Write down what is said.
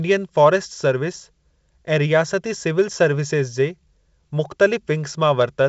Indian forest service ऐं रियासती civil services जे मुख़्तलिफ़ विग्ज़ मां वरतल